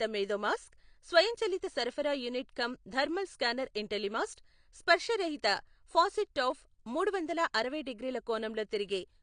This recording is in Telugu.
మేధోమాస్క్, స్వయంచలిత సరఫరా యూనిట్ కమ్ థర్మల్ స్కానర్ ఇంటెలిమాస్ట్, స్పర్శరహిత ఫాసెట్ టౌఫ్, మూడువందల అరవై డిగ్రీల కోణంలో తిరిగే